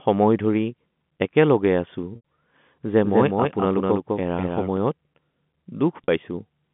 সময় ধৰি একেলগে আছো যে মই আপোনালোকক এৰাৰ সময়ত দুখ পাইছো